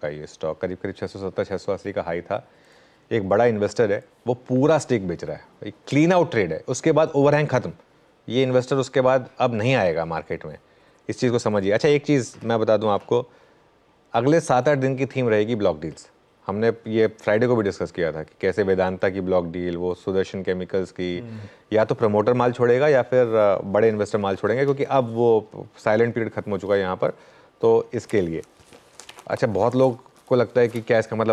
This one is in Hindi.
है ये स्टॉक करीब करीब छः सौ सत्तर छः सौ अस्सी का हाई था एक बड़ा इन्वेस्टर है वो पूरा स्टेक बेच रहा है एक क्लीन आउट ट्रेड है उसके बाद ओवरहैंग ख़त्म ये इन्वेस्टर उसके बाद अब नहीं आएगा मार्केट में इस चीज़ को समझिए अच्छा एक चीज़ मैं बता दूँ आपको अगले सात आठ दिन की थीम रहेगी ब्लॉक डील्स हमने ये फ्राइडे को भी डिस्कस किया था कि कैसे वेदांता की ब्लॉक डील वो सुदर्शन केमिकल्स की हम्म। या तो प्रमोटर माल छोड़ेगा या फिर बड़े इन्वेस्टर माल छोड़ेंगे क्योंकि अब वो साइलेंट पीरियड खत्म हो चुका है यहाँ पर तो इसके लिए अच्छा बहुत लोग को लगता है कि क्या इसका मतलब